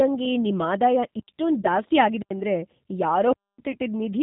ನಿಮ್ ಆದಾಯ ಇಷ್ಟೊಂದ್‌ ಜಾಸ್ತಿ ಆಗಿದೆ ಅಂದ್ರೆ ಯಾರೋ ಹೂತಿಟ್ಟಿದ್‌ ನಿಧಿ